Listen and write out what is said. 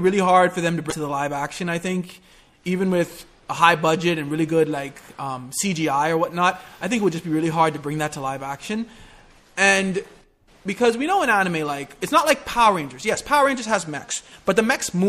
really hard for them to bring to the live action. I think, even with a high budget and really good like um, CGI or whatnot, I think it would just be really hard to bring that to live action. And because we know in anime, like it's not like Power Rangers. Yes, Power Rangers has mechs, but the mechs